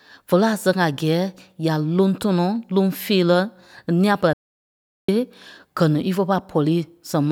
vé lɔ a sɛŋ a gɛ́ɛ ya lóŋ tɔnɔ, lóŋ feerɛ, nîa pɛlɛɛ íyêei gɛ̀ ni ífe pâi pɔ̂rii sɛŋ